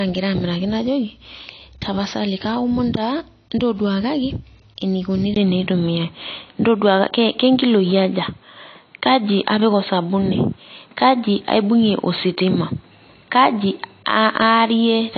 lagira amiraki najoki, tapasali kaomon taa m,ntoduakaki enikoni teneitumiai. Kenkiloi aja? Kaji apik o sabuni? Kaji aibung'ie ositima? Kaji aarie